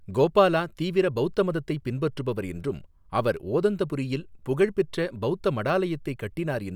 கோபாலா தீவிர பௌத்த மதத்தைப் பின்பற்றுபவர் என்றும் அவர் ஓதந்தபுரீயில் புகழ்பெற்ற பௌத்த மடாலயத்தை கட்டினார்